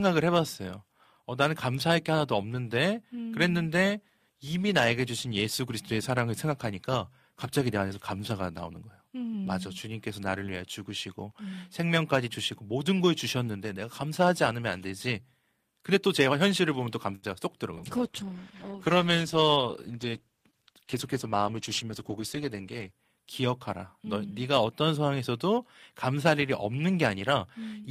생각을 해봤어요. 어, 나는 감사할 게 하나도 없는데 음. 그랬는데 이미 나에게 주신 예수 그리스도의 사랑을 생각하니까 갑자기 내 안에서 감사가 나오는 거예요. 음. 맞아. 주님께서 나를 위해 죽으시고 음. 생명까지 주시고 모든 걸 주셨는데 내가 감사하지 않으면 안 되지. 근데 또 제가 현실을 보면 또 감사가 쏙 들어간 거예요. 그렇죠. 어. 그러면서 이제 계속해서 마음을 주시면서 곡을 쓰게 된게 기억하라. 너 음. 네가 어떤 상황에서도 감사할 일이 없는 게 아니라 음.